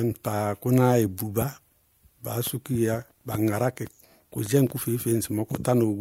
fɛmɛ páá, kʋná yɛ buná. Baá súkɩɩyá, ba ŋará kɩ kʋ dzɛŋ kʋ feé-feé ŋsɩmɔɔ, kʋ tána ogó